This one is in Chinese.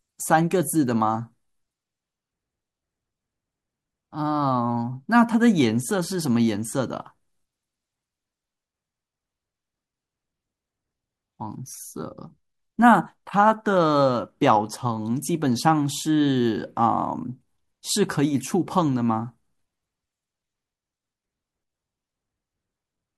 三个字的吗？嗯，那它的颜色是什么颜色的？黄色。那它的表层基本上是啊、嗯是可以触碰的吗？